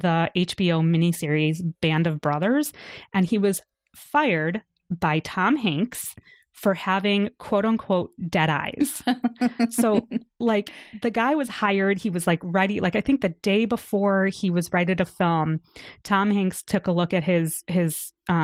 the HBO miniseries Band of Brothers, and he was fired by Tom Hanks for having quote unquote dead eyes. so, like, the guy was hired. He was like ready. Like, I think the day before he was ready to film, Tom Hanks took a look at his, his,